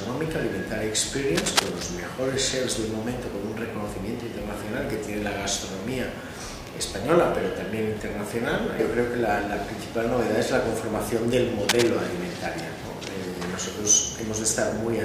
gastronómica, Alimentaria Experience, con los mejores chefs del momento, con un reconocimiento internacional que tiene la gastronomía española, pero también internacional. Yo creo que la, principal novedad es la conformación del modelo alimentario. Eh, nosotros hemos de estar muy